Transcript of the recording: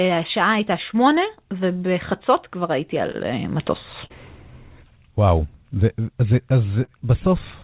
השעה הייתה שמונה ובחצות כבר הייתי על מטוס. וואו. ו- אז, אז בסוף,